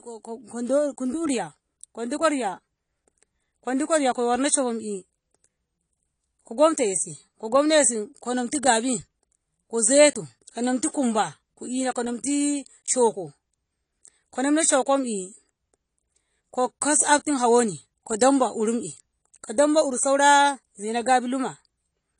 ko ko duriya koduko Riya ko namko shohom'i ko gamta yasi ko gomna yasi'e ko namtu Gabi ko zeto ko namtu kumba ko Ina ko namti iih shoko ko namno shokom'i ko kas haigim hawanni ko domba urum'i kodomba uru sauraaa Zena Gabi luma